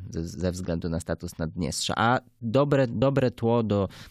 ze, ze względu na status Naddniestrza. A dobre, dobre tło do